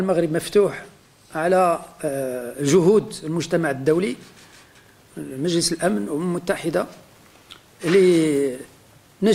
المغرب مفتوح على آه، جهود المجتمع الدولي مجلس الأمن والأمم المتحدة لنجد